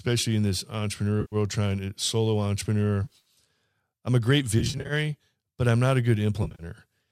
especially in this entrepreneurial world, trying to solo entrepreneur, I'm a great visionary, but I'm not a good implementer.